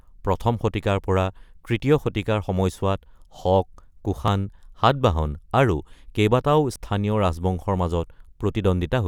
১ম শতিকাৰ পৰা ৩য় শতিকাৰ সময়ছোৱাত শক, কুষাণ, সাতবাহন আৰু কেইবাটাও স্থানীয় ৰাজবংশৰ মাজত প্ৰতিদ্বন্দিতা